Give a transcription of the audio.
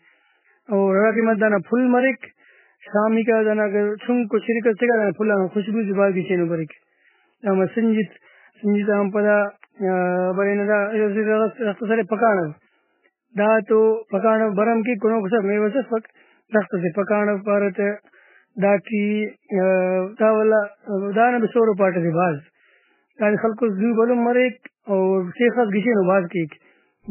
اور ہرا ٹائما دانا پھل مریک شامیکا دانا اگہ چُنکو چرکس چھکا دانا پھل ئنا خوشبوس بھی بھاز گچینو بریک دا مس سنجت۔ سنجت آن پدا برینہ دا ایلو اسہ ڈرختس ارے پھکاڑو دا تو پھکاڑو بھرم کیک کُنوکس اف میوہ ئس افک ڈرخت سے پھکاڑو پارہ تہ داٹی دا ولا دانا بھی سورو پاٹ سے بھاز دادے خلکُس زو بھلن مریک اور سیخاس گچینو بھاز کیک